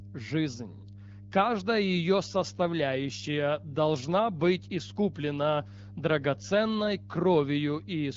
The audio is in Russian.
жизнь, каждая ее составляющая должна быть искуплена драгоценной кровью